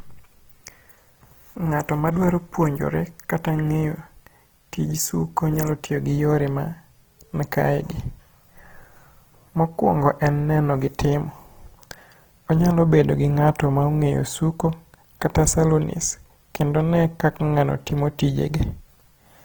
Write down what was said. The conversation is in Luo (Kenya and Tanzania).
Ng'ato madwaro puonjore kata ng'eyo tij suko nyalo tiyo gi yore mankaegi; Mokwongo en neno gi timo. Onyalo bedo gi ng'ato ma ong'eyo suko kata salonist kendo one kaka ng'ano timo tijege.